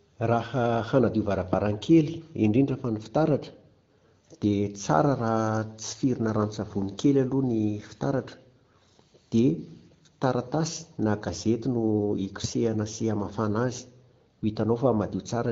Raha hanadio varavarankely, indrindra fa ny fitaratra, dia tsara raha tsifirina ranon-tsavony kely aloha ny fitaratra. Dia taratasy na gazety no ikosehana sy hafamana azy. Ho hitanao fa madio tsara